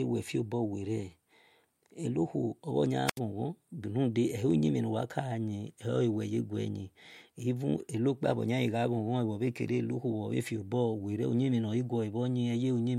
wel fiobo werie enokhuo bho yan ghon-ghon runde eluyin mhin nu uhe ka gue ka gue gha yin eu wel ye gue yin uven enokpia bhor yun ghi gha khon khon wel enokhuo bho bhe feobor werie uyihin nor ghi guo e bhor yin eye uyin eye uyin